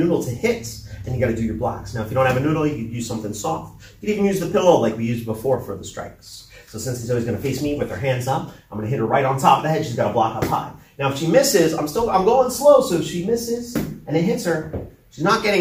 noodle to hit, and you gotta do your blocks. Now, if you don't have a noodle, you could use something soft. You could even use the pillow like we used before for the strikes. So since he's always gonna face me with her hands up, I'm gonna hit her right on top of the head. She's got a block up high. Now, if she misses, I'm still, I'm going slow, so if she misses and it hits her, she's not getting